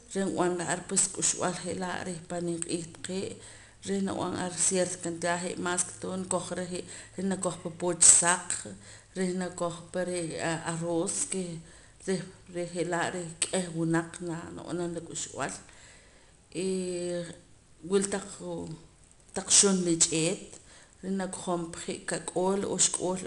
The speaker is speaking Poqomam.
Reh nb'ara ar pues k'uxb'al je'laa' reh pan nimq'iij taqee' reh nab'an ar cierta cantidad je' mas ke todo nkojra je' reh nakojpa pooch saq reh nakoj pa re' a aroos ke reh reh je'laa k'eh wunaq na nab'anam la k'uxb'al eeh wula taqu taq xun rich'eet reh nakojom pa je' ka'k'ool oxk'ool